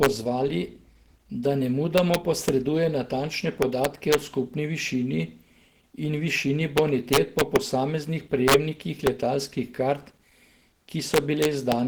pozvali, da nemudoma posreduje natančne podatke o skupni višini in višini bonitet po posameznih prejemnikih letalskih kart, ki so bile izdane